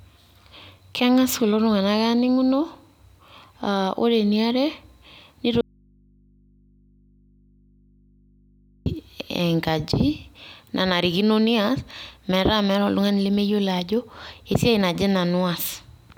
Keng'as kulo tung'anak aaning'uno, aa kore eniare, nitoki enkaji nanarikinoneas metaa meeta oltung'ani lemeyiolo ajo esia naje nanu aas.